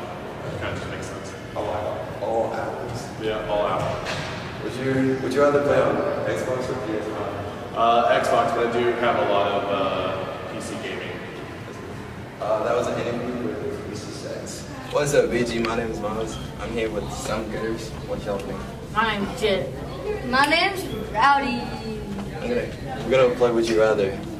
It kind of just makes sense. All oh, Apple. All Apples. Yeah, all Apple. Would you Would you rather play on Xbox or PS5? Uh, Xbox, but I do have a lot of. Uh, What's up, BG? My name is Miles. I'm here with some gooders. What's y'all think? My name's Jit. My name's Rowdy. Okay, we're gonna play Would You Rather.